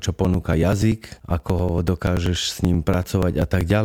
čo ponúka jazyk, ako ho dokážeš s ním pracovať a tak